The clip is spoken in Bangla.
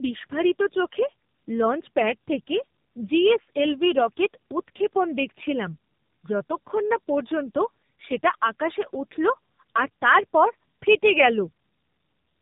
বিস্ফারিত চোখে লঞ্চপ্যাড থেকে জিএসএলভি রকেট উৎক্ষেপণ দেখছিলাম, যতক্ষণ না পর্যন্ত সেটা আকাশে উঠল আর তারপর ফেটে গেলো।